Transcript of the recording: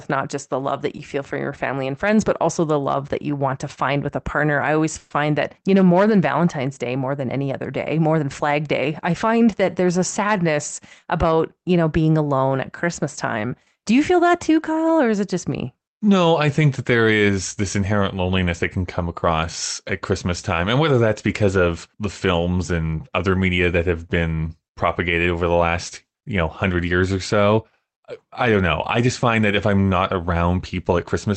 with not just the love that you feel for your family and friends, but also the love that you want to find with a partner. I always find that, you know, more than Valentine's Day, more than any other day, more than Flag Day, I find that there's a sadness about, you know, being alone at Christmas time. Do you feel that too, Kyle, or is it just me? No, I think that there is this inherent loneliness that can come across at Christmas time. And whether that's because of the films and other media that have been propagated over the last, you know, 100 years or so, I don't know. I just find that if I'm not around people at Christmas